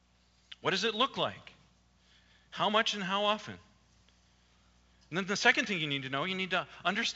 What does it look like? How much and how often? And then the second thing you need to know, you need to understand